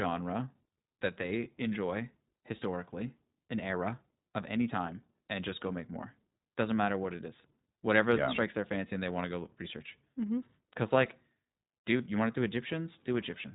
genre that they enjoy historically, an era of any time, and just go make more. Doesn't matter what it is. Whatever yeah. strikes their fancy and they want to go research. Because, mm-hmm. like, dude, you want to do Egyptians? Do Egyptians.